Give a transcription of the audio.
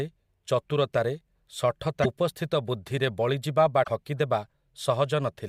ଚତୁରତାରେ, ଶଠତାରେ ଉପସ୍ଥିତ ବୁଦ୍ଧିରେ ବଳିଯିବା ବା ଠକିଦେବା ସହଜ ନଥିଲା